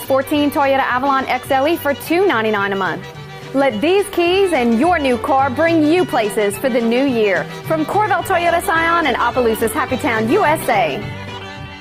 14 Toyota Avalon XLE for $299 a month. Let these keys and your new car bring you places for the new year. From Courvelle Toyota Scion and Opelousas Happy Town, USA.